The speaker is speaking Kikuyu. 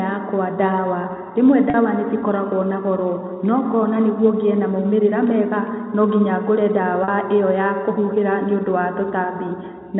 tũtambi ndawa, rĩmwe ndawa nĩcikoragwo na goro no ngona nĩguo ngĩe na maumĩrĩra mega no nginya ngũre ndawa ĩyo ya kũhuhĩra nĩũndũ wa tũtambi